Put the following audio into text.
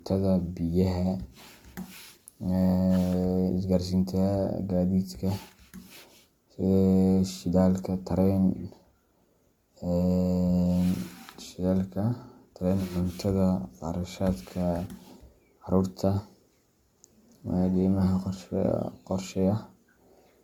Korontada, biyaha, isgaarsiinta Gaadiidka shidaalka, tareen, .Cuntada Kharashaadka carruurta haddii ay jiraanDeymaha haddii aad leedahay Qorshee